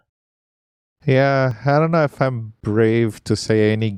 Yeah, I don't know if I'm brave to say any